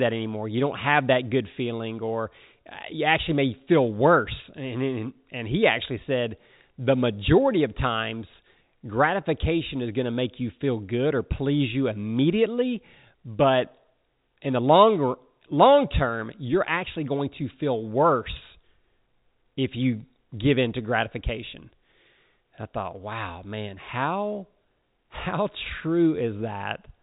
that anymore. You don't have that good feeling, or uh, you actually may feel worse. And, and, and he actually said the majority of times gratification is going to make you feel good or please you immediately, but in the longer long term, you're actually going to feel worse if you give in to gratification. And I thought, wow, man, how how true is that?